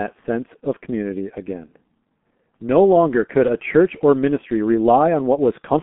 that sense of community again. No longer could a church or ministry rely on what was